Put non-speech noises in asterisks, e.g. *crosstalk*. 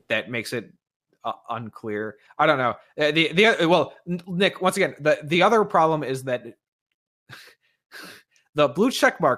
that makes it uh, unclear. I don't know. Uh, the the well, Nick. Once again, the the other problem is that *laughs* the blue check mark